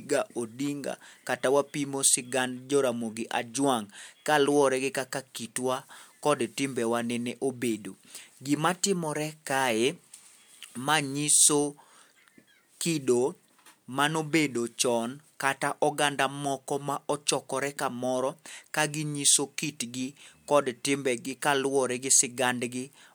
Odinga kata wapimo sigand Joramogi ajwang',kaluwore gi kaka kitwa kod timbewa nene obedo. Gimatimore kae, ma nyiso kido manobedo chon kata oganda moko ma ochakorore kamoro kaginyiso kitgi kod timbegi kaluwore kod sigandgi